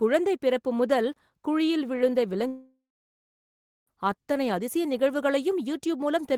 குழந்தை பிறப்பு முதல், குழியில் விழுந்த விலங்குகள அத்தனை அதிசய நிகழ்வுகளையும் யூட்யூப் மூலம்